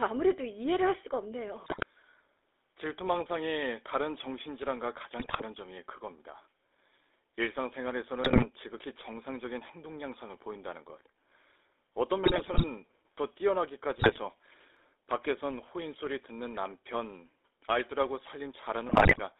아무래도 이해를 할 수가 없네요. 질투망상이 다른 정신질환과 가장 다른 점이 그겁니다. 일상생활에서는 지극히 정상적인 행동 양상을 보인다는 것. 어떤 면에서는 더 뛰어나기까지 해서 밖에선 호인 소리 듣는 남편, 알뜰하고 살림 잘하는 아내가